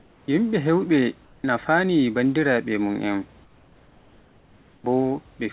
yimɓe heewɓe nafaani banndiraaɓe mum en, mboo ɓe